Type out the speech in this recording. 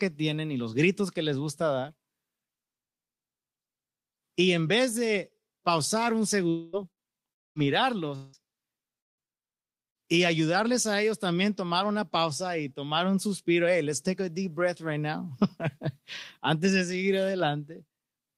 que tienen y los gritos que les gusta dar. Y en vez de pausar un segundo mirarlos y ayudarles a ellos también tomar una pausa y tomar un suspiro. Hey, let's take a deep breath right now. Antes de seguir adelante.